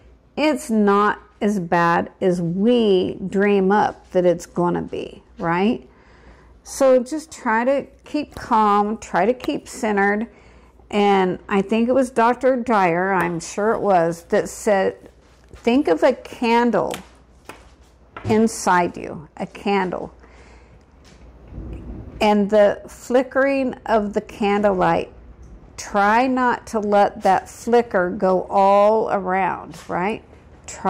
it's not as bad as we dream up that it's going to be, right? So just try to keep calm, try to keep centered. And I think it was Dr. Dyer, I'm sure it was, that said, think of a candle inside you, a candle. And the flickering of the candlelight, try not to let that flicker go all around, right? Try